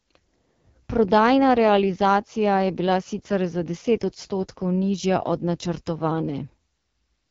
Prodajna realizacija je bila sicer za deset odstotkov nižja od načrtovane.